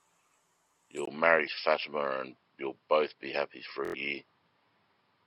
You'll marry Fatima, and you'll both be happy for year.